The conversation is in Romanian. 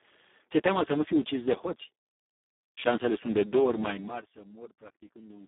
Ți-e teamă să nu fii ucis de hoți? Șansele sunt de două ori mai mari să mor practicând un